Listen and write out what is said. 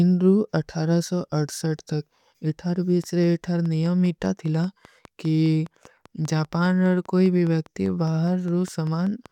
ରୁ ଅଠାରସୋ ଅଡ୍ସଡ ତକ। ଇଥର ବୀଚ ରେ ଇଥର ନିଯମ ଇତା ଥିଲା କି ଜାପାନ ରର କୋଈ ଵ୍ଯକ୍ତି ବାହର ରୁ ସମାନ,